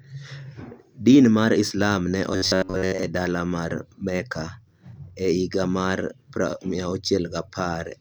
Din mar Islam ne ochakore e dala mar Mecca e higa mar 610